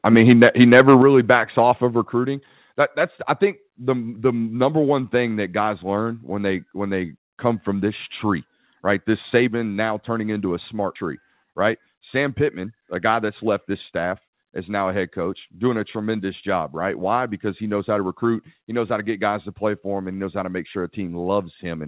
I mean, he ne- he never really backs off of recruiting. That that's I think the the number one thing that guys learn when they when they come from this tree, right? This Saban now turning into a smart tree, right? Sam Pittman, a guy that's left this staff, is now a head coach, doing a tremendous job, right? Why? Because he knows how to recruit, he knows how to get guys to play for him, and he knows how to make sure a team loves him and